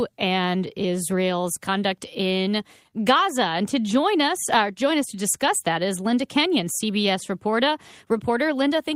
and Israel's conduct in Gaza. And to join us, uh, join us to discuss that is Linda Kenyon, CBS reporter. Reporter Linda, thank